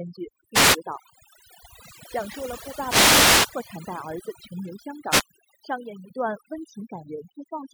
剧并执导，讲述了富爸爸假装破产带儿子穷游香港，上演一段温情感人又爆